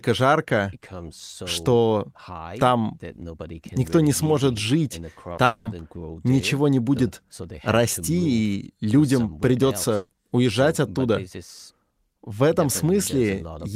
жарко, что там никто не сможет жить, там ничего не будет расти, и людям придется уезжать оттуда. В этом смысле